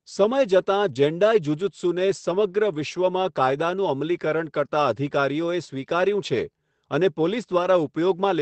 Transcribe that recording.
સમય જતાં, જેન્ડાઇ જુજુત્સુને સમગ્ર વિશ્વમાં કાયદાનું અમલીકરણ કરતા અધિકારીઓએ સ્વીકાર્યું છે અને પોલીસ દ્વારા ઉપયોગમાં